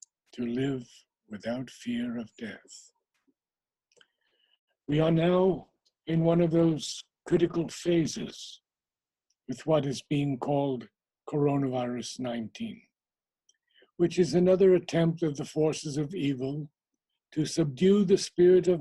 to live without fear of death. We are now in one of those critical phases with what is being called coronavirus 19, which is another attempt of the forces of evil to subdue the spirit of